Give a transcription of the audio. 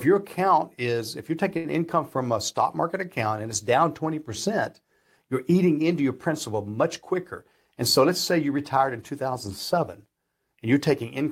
your account is, if you're taking income from a stock market account and it's down 20%, you're eating into your principal much quicker. And so let's say you retired in 2007 and you're taking income